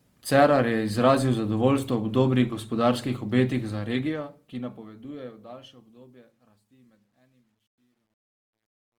Cerar je izrazil zadovoljstvo ob dobrih gospodarskih obetih za regijo, ki napovedujejo daljše obdobje rasti med enim in štirimi odstotki